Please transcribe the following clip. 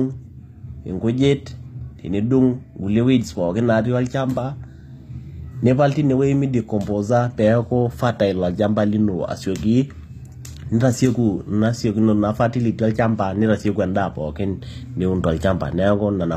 inkijit tinidung inkulie weeds pooki natii olchamba nipal, teineweji meidicomposer peaku fertile olchamba lino asioki nitasieki ina fertility olchamba neitasieku endaa pookin niun to ichamba neaku ina